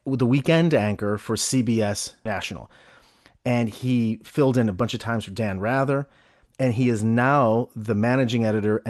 the weekend anchor for CBS national and he filled in a bunch of times for Dan Rather. And he is now the managing editor